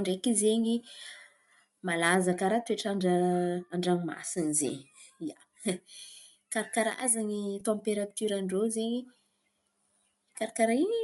ndraiky zen̈y, malaza karàha toetrandra an-dranomasin̈y zen̈y, ia. Karkarà zay tamperatioran-drô zen̈y, karkaràha in̈y